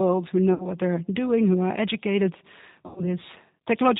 world who know what they're doing, who are educated this technological